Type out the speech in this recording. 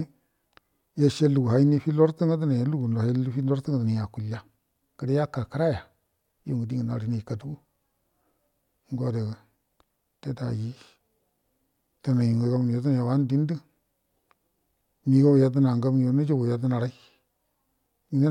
yashe ainifi lortə ngə dənai lugu cunifi brtu gaucu akulya gəre yaka kəraya yu ngə dingə harinai kadugu ngo adaga daji gamunaijo dənai wanə dində migau yedəna ngə gamunə yo nujugu yedənarai nga